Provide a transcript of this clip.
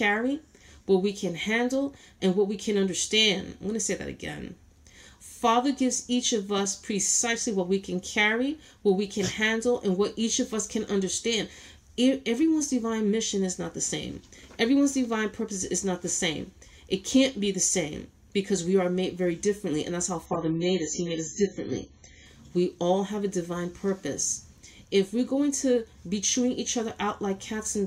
carry, what we can handle, and what we can understand. I'm going to say that again. Father gives each of us precisely what we can carry, what we can handle, and what each of us can understand. Everyone's divine mission is not the same. Everyone's divine purpose is not the same. It can't be the same because we are made very differently, and that's how Father made us. He made us differently. We all have a divine purpose. If we're going to be chewing each other out like cats and